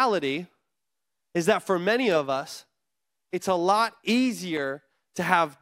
reality is that for many of us, it's a lot easier to have